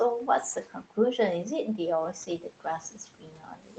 what's the conclusion is it they always say the grass is greener on the other